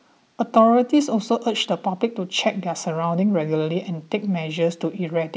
authorities also urge the public to check their surroundings regularly and take measures to eradicate